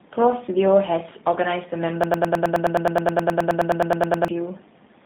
Prof Leo has organised the members review